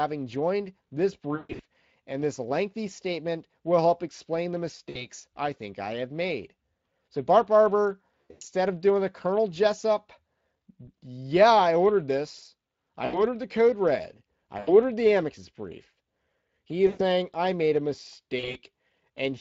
having joined this brief, and this lengthy statement will help explain the mistakes I think I have made. So, Bart Barber, instead of doing the Colonel Jessup, yeah, I ordered this. I ordered the Code Red. I ordered the amicus brief. He is saying, I made a mistake, and